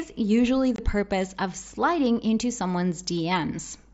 usually the purpose of sliding into someone's DMs?